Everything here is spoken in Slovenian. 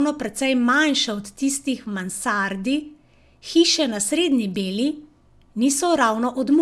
precej manjše od tistih v mansardi hiše na Srednji Beli, niso ravno od